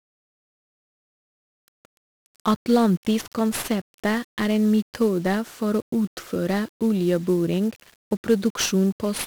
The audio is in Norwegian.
Atlantis-konseptet er en metode for å utføre oljeboring og produksjon på